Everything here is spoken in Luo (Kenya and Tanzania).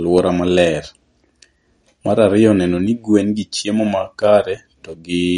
Aluora maler. Mar ariyo neno ni gwen gi chiemo makare to gi